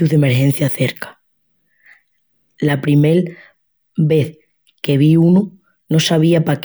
d'emergencia cerca. La primel vés que vi unu no sabía pa